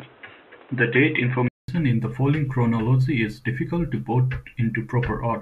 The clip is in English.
The date information in the following chronology is difficult to put into proper order.